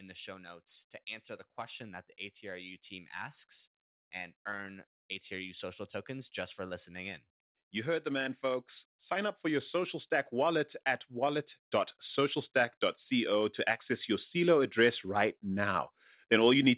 in the show notes to answer the question that the ATRU team asks and earn ATRU social tokens just for listening in. You heard the man, folks. Sign up for your Social Stack wallet at wallet.socialstack.co to access your CELO address right now. Then all you need